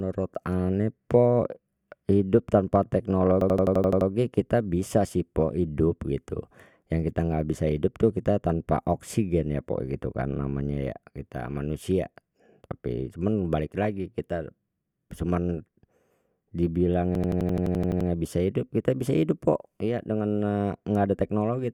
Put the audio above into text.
menurut ane mpo hidup tanpa teknologi kita bisa sih mpo hidup gitu yang kita gak bisa hidup tuh kita tanpa oksigen ya mpo gitu kan namanya ya kita manusia tapi cuman balik lagi cuman kita dibilangnya bisa itu kita bisa hidup mpo iya dengan ngada teknologi